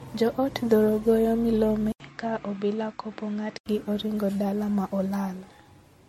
Joot thoro goyo milome ka obila kopo ng'atgi oringo dala ma olal.